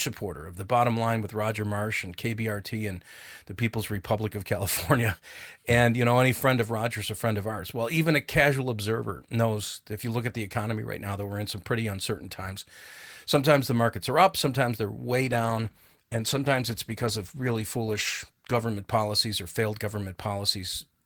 supporter of the bottom line with Roger Marsh and KBRT and the People's Republic of California. And, you know, any friend of Roger's a friend of ours. Well, even a casual observer knows if you look at the economy right now that we're in some pretty uncertain times. Sometimes the markets are up, sometimes they're way down, and sometimes it's because of really foolish government policies or failed government policies.